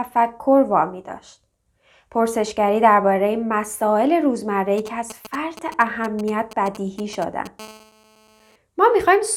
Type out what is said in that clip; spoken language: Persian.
تفکر وامی داشت پرسشگری درباره مسائل روزمره که از فرد اهمیت بدیهی شدند ما میخوایم